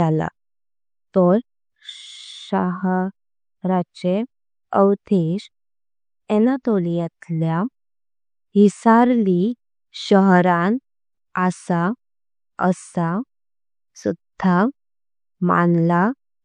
जाळा तोय शहाऱाचे अवधेश। अनाटोलिया तळया हिस्सारलिक शहाऱां अ्स असा म्हाणला